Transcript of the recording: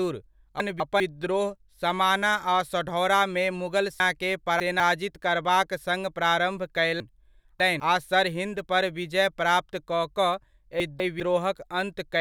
अपन विद्रोह समाना आ सढौरामे मुगल सेनाकेँ पराजित करबाक सङ्ग प्रारम्भ कयलनि आ सरहिंदपर विजय प्राप्त कऽ कऽ एहि विद्रोहक अन्त